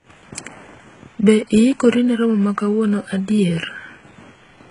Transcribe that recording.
Be iikori ne romo ma kawuono adier ?